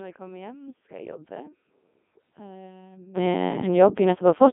når jeg kommer hjem, så skal jeg jobbe med en jobb jeg nettopp har